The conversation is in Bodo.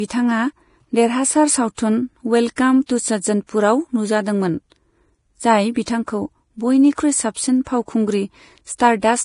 बिथाङा देरहासार सावथुन वेलकाम टू सज्जनपुरआव नुजादोंमोन, जाय बिथांखौ बयनिख्रुइ साबसिन फावखुंग्रि स्टारडास्ट